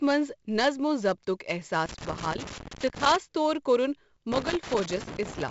منز نظم و ضبطُک احساس بحال تہٕ خاص طور كوٚرُن موغل فوجس اصلاح